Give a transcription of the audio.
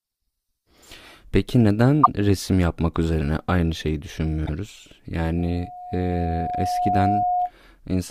Peki neden resim yapmak üzerine aynı şeyi düşünmüyoruz? Yani e, eskiden